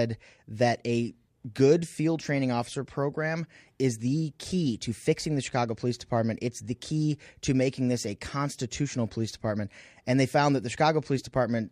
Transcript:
that a good field training officer program is the key to fixing the Chicago Police Department. It's the key to making this a constitutional police department. And they found that the Chicago Police Department